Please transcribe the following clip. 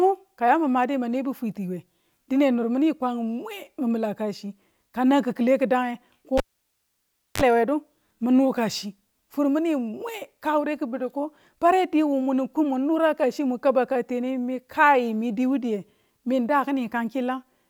ka yamin made man nwebu fwiti we dine nur minu i kwang i mwi mi mila ka chi ka nan kikile kidange lewe du mi nur kana chi, fur minu i mwe ka wure ki budu ko mare diyu mun ng kun mu nura ka chiye mu kaba ka teniye, mi kai mi diwudiye mi ng kini kang kilang